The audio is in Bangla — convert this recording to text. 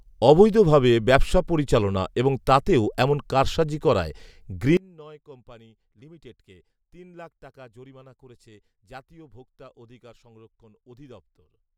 অবৈধভাবে ব্যবসা পরিচালনা এবং তাতেও এমন কারসাজি করায় গ্রীণ নয় কোম্পানি লিমিটেডকে তিন লাখ টাকা জরিমানা করেছে জাতীয় ভোক্তা অধিকার সংরক্ষণ অধিদফতর